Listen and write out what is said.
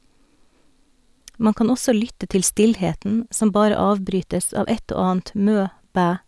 Man kan også lytte til stillheten, som bare avbrytes av ett og annet mø, bæ